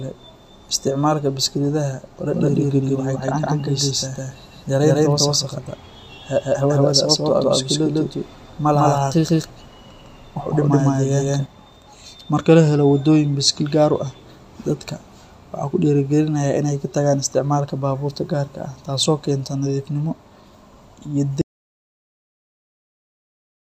kale, isticmaalka biskiladaha oo la dhiirrigeliyo waxay gacan ka geysataa yareynta wasaqda hawada sababtoo ah biskiladu ma laha qiiq wax u dhimaya deegaanka. Marka la helo wadooyin biskil gaar u ah, dadka waxaa ku dhiirranaya inay ka tagaan isticmaalka baabuurta gaarka ah taasoo keenta nadiifnimo iyo